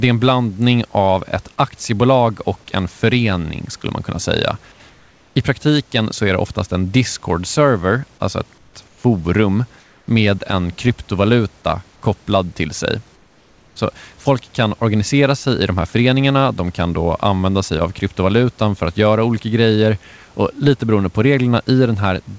Det är en blandning av ett aktiebolag och en förening skulle man kunna säga. I praktiken så är det oftast en Discord-server, alltså ett forum med en kryptovaluta kopplad till sig. Så folk kan organisera sig i de här föreningarna. De kan då använda sig av kryptovalutan för att göra olika grejer och lite beroende på reglerna i den här